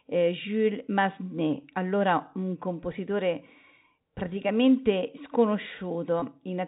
eh, Jules Masnay, allora un compositore praticamente sconosciuto in